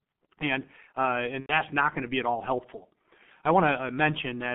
And, uh, and that's not going to be at all helpful. I want to uh, mention that